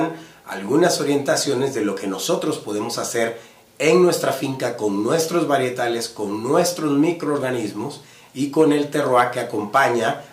algunas orientaciones de lo que nosotros podemos hacer en nuestra finca con nuestros varietales, con nuestros microorganismos y con el terroir que acompaña